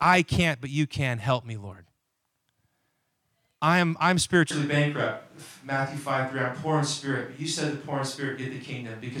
I can't, but you can. Help me, Lord. I'm, I'm spiritually bankrupt. Matthew 5 3, I'm poor in spirit, but you said the poor in spirit get the kingdom because